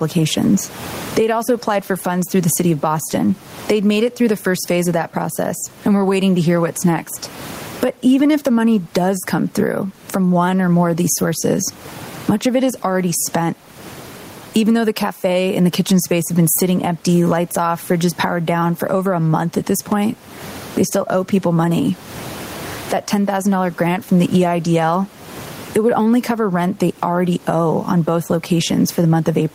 applications. They had also applied for funds through the city of Boston. They'd made it through the first phase of that process and were waiting to hear what's next. But even if the money does come through from one or more of these sources, much of it is already spent. Even though the cafe and the kitchen space have been sitting empty, lights off, fridges powered down for over a month at this point, they still owe people money. That $10,000 grant from the EIDL, it would only cover rent they already owe on both locations for the month of